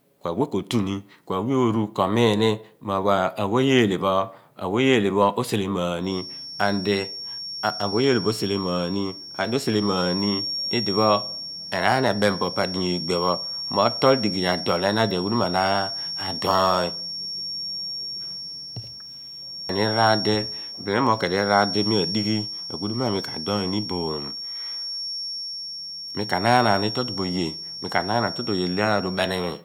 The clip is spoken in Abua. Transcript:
Po aweh kotuni ku awe oru komiini mo eelhe pho yeh eelhe pho aweyeh eelhe pho oselemani and ma weyeh eelhe pho mo selema ani idipho enaan ebem bo pa adiyaa lgbia pho mo tool digey a dool mo eromaadi aghudum a na adoony raadi keeni emoogh keeni raar di mi adighi aghudum ami kadoony ni iboom mi kaango ani ghaani tro tro bo oye lo aru ubenimi